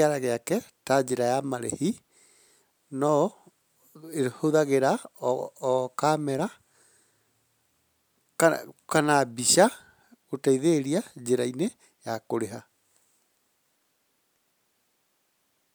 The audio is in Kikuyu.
kĩara giake ta njĩra ya marĩhi, nobihũthagĩra o kamera kana mbica gũteithĩrĩria njĩra-inĩ ya kũrĩha.